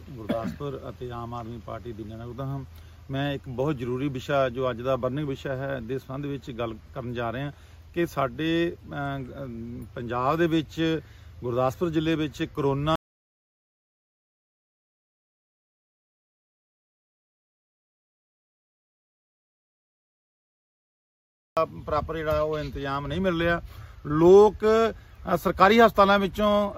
ਗੁਰਦਾਸਪੁਰ ਅਤੇ ਆਮ ਆਦਮੀ ਪਾਰਟੀ ਦੀ ਦਾ ਹਾਂ ਮੈਂ ਇੱਕ ਬਹੁਤ ਜ਼ਰੂਰੀ ਵਿਸ਼ਾ ਜੋ ਅੱਜ ਦਾ ਬਰਨਿੰਗ ਵਿਸ਼ਾ ਹੈ ਦੇ ਸੰਬੰਧ ਵਿੱਚ ਗੱਲ ਕਰਨ ਜਾ ਰਹੇ ਹਾਂ ਕਿ ਸਾਡੇ ਪੰਜਾਬ ਦੇ ਵਿੱਚ ਗੁਰਦਾਸਪੁਰ ਜ਼ਿਲ੍ਹੇ ਵਿੱਚ ਕਰੋਨਾ ਦਾ ਪ੍ਰਾਪਰ ਜਿਹੜਾ ਉਹ ਇੰਤਜ਼ਾਮ ਨਹੀਂ ਮਿਲ ਰਿਹਾ ਲੋਕ ਸਰਕਾਰੀ ਹਸਪਤਾਲਾਂ ਵਿੱਚੋਂ